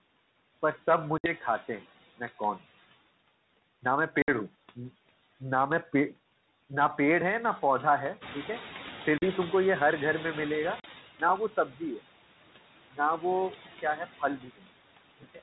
पर सब मुझे खाते हैं मैं कौन हूँ ना मैं पेड़ हूँ ना मैं पे, ना पेड़ है ना पौधा है ठीक है फिर भी तुमको ये हर घर में मिलेगा ना वो सब्जी है ना वो क्या है फल भी नहीं है ठीक है